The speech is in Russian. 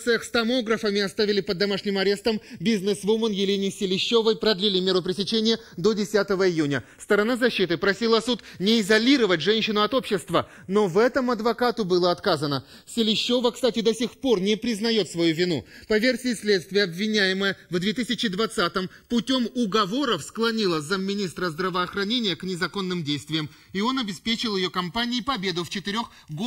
с томографами оставили под домашним арестом. Бизнес-вумен Елене Селищевой продлили меру пресечения до 10 июня. Сторона защиты просила суд не изолировать женщину от общества, но в этом адвокату было отказано. Селищева, кстати, до сих пор не признает свою вину. По версии следствия, обвиняемая в 2020-м путем уговоров склонила замминистра здравоохранения к незаконным действиям. И он обеспечил ее компании победу в четырех